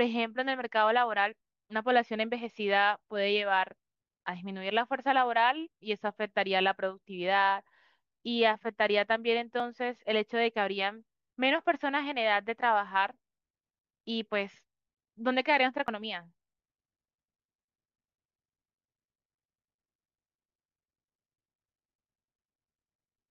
ejemplo, en el mercado laboral, una población envejecida puede llevar a disminuir la fuerza laboral y eso afectaría la productividad y afectaría también entonces el hecho de que habrían menos personas en edad de trabajar y pues, ¿dónde quedaría nuestra economía?